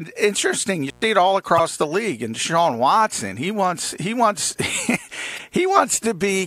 interesting. You see it all across the league. And Deshaun Watson, he wants he wants he wants to be